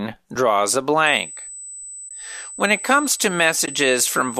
draws a blank. When it comes to messages from